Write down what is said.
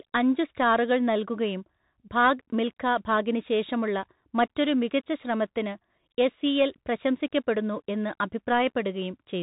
അഞ്ചില്‍അഞ്ചു സ്റ്റാറുകൾ നൽകുകയും ഭാഗ് മിൽഖ ഭാഗിന് ശേഷമുള്ള മറ്റൊരു മികച്ച ശ്രമത്തിന് എസ് ഇ എൽ പ്രശംസിക്കപ്പെടുന്നു എന്ന് അഭിപ്രായപ്പെടുകയും ചെയ്തു.